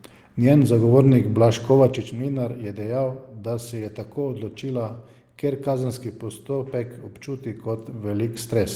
Njen zagovornik Blaž Kovačič Mlinar je dejal, da se je tako odločila, ker kazenski postopek občuti kot velik stres.